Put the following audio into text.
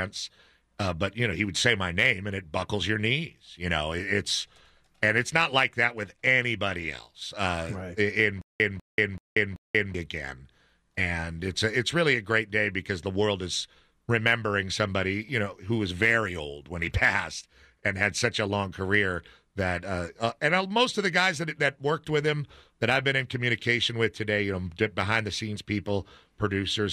events, uh, but you know he would say my name and it buckles your knees. You know it, it's and it's not like that with anybody else uh, right. in again. And it's a, it's really a great day because the world is remembering somebody you know who was very old when he passed and had such a long career that uh, uh, and uh, most of the guys that that worked with him that I've been in communication with today, you know, behind the scenes people, producers